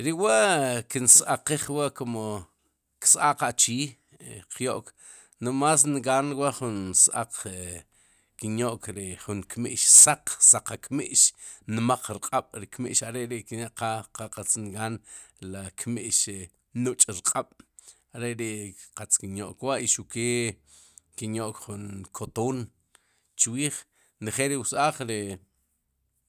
ri wa kin s-aaqiij kum ks-aaq achii qyo'k no más inqan wa' jun s-aaq e kin yo'k ri jun kmi'x saq, saqa kmi'x nmaq rq'ab' ri kmi'x are'ri kin yo qa qatz nqan ri kmi'x nuch'rq'ab' are ri qatz kin yo'k wa' i xukee kin yo'k wa' i xuq kee kin yo'k jun kotoon chwiij njeel ri ws-aaq